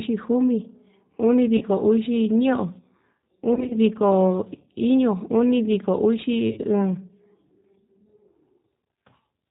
oni, unidiko uxi komi, unidiko uxi ñeon, unidiko iño, unidiko uxi óón.